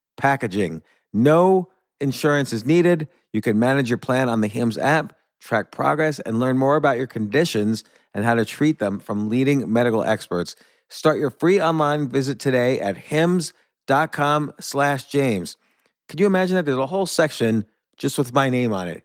packaging. No insurance is needed. You can manage your plan on the HIMS app, track progress, and learn more about your conditions and how to treat them from leading medical experts. Start your free online visit today at hims.com slash James. Can you imagine that? There's a whole section just with my name on it